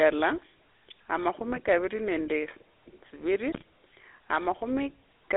indala, amakhumi kaviri ndinde tsiviri, amakhumi